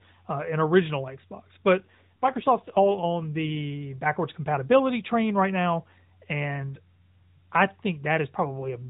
uh, an original Xbox, but Microsoft's all on the backwards compatibility train right now, and I think that is probably a